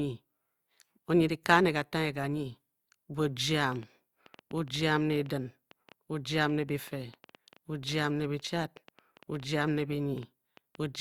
bujam, bujem ne din, bujam ne byifee, bujem ne byichet, bujam